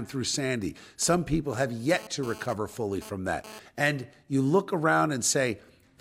through Sandy. Some people have yet to recover fully from that. And you look around and say, the